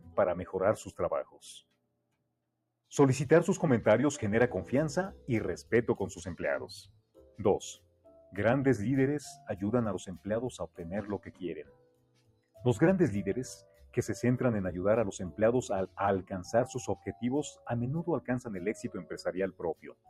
para mejorar sus trabajos? Solicitar sus comentarios genera confianza y respeto con sus empleados. 2. Grandes líderes ayudan a los empleados a obtener lo que quieren. Los grandes líderes que se centran en ayudar a los empleados a, alcanzar sus objetivos a menudo alcanzan el éxito empresarial propio.